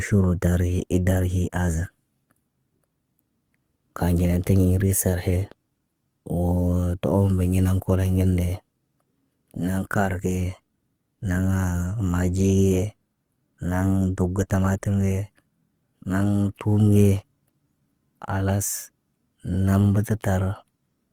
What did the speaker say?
ʃurba daari idarii hi aza. Kanɟe na tiɲe risa he woo to oombiŋgina koloɲ gen ndee. Naŋg kar ge, naŋg maɟi ge, naŋg duga tamatim ge, naŋg tum ge, khalas nambata tarə